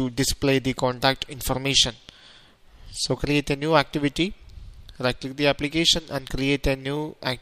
to display the contact information. So create a new activity, right click the application and create a new